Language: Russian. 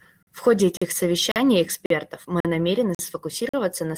В ходе этих совещаний экспертов мы намерены сфокусироваться на